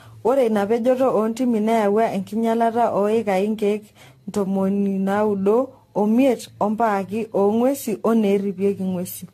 Ore ina pejoto oontimi neyawua enkinyalata oo ikai nkeek ntomoi naaudo omit ompaaki ongwesi oneeripieki nguesi.